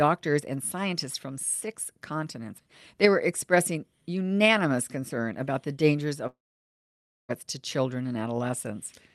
doctors and scientists from six continents. They were expressing unanimous concern about the dangers of cigarettes to children and adolescents.